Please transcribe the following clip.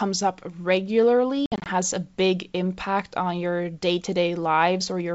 comes up regularly and has a big impact on your day to day lives or your